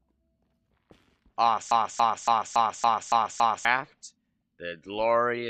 Awesome. craft the glorious